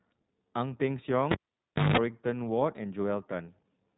Ang Peng Siong Dorrington Ward and Joel Tan